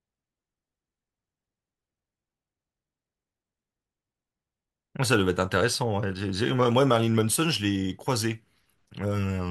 Ça devait être intéressant. ouais. J'ai- j'ai- Moi, moi, Marilyn Manson, je l'ai croisé. Euh,